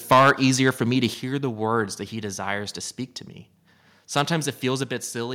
far easier for me to hear the words that he desires to speak to me. Sometimes it feels a bit silly,